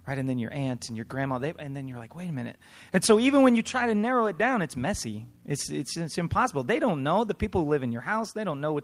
right and then your aunt and your grandma they, and then you're like wait a minute and so even when you try to narrow it down it's messy it's, it's it's impossible they don't know the people who live in your house they don't know what